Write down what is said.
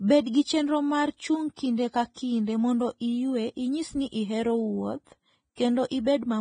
Bed gi chenro mar chung' kinde ka kinde mondo iyue, inyis ni ihero wuoth, kendo ibed